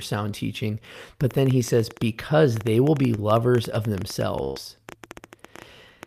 sound teaching. But then he says, because they will be lovers of themselves.